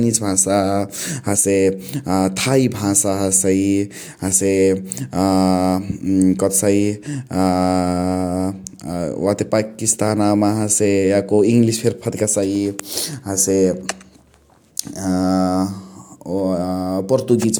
चाइनिज भासा, अ हसे थाइ भासा हसै हसे अ कथकहसाइ वाते पाकिस्तानमा याको हसे इङलिश फेरी फदकसै । हसे अ पोर्तुगिज